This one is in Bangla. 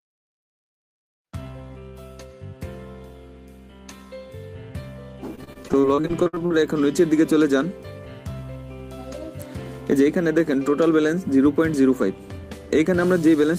তো লগ ইন করার পর এখন নিচের দিকে চলে যান এই যে এখানে দেখেন total balance zero point zero five এইখানে আমরা যে ব্যালেন্সটা